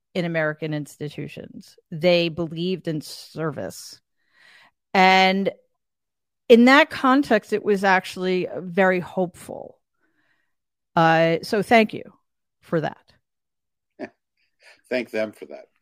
in American institutions. They believed in service. And in that context, it was actually very hopeful. Uh, so thank you for that. thank them for that.